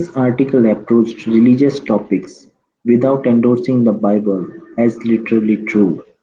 articles approached religious topics without endorsing the Bible as literally true.